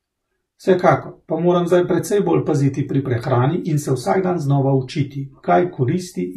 Vsekakor pa moram zdaj precej bolj paziti pri prehrani in se vsak dan znova učiti, kaj koristi